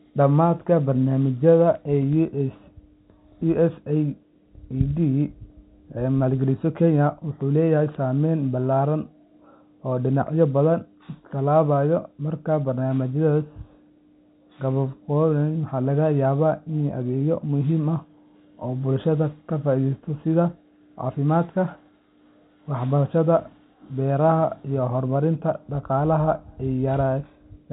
Dhamaadka barnaamijyada ay USAID maalgeliso Kenya wuxuu leeyahay saameyn ballaaran oo dhinacyo badan taabanaya. Marka barnaamijyadaasi gabagaboobaan, waxaa laga yaabaa in adeegyo muhiim ah oo bulshada ka faa’iidaysatay sida caafimaadka, waxbarashada, beeraha, iyo horumarinta dhaqaalaha ay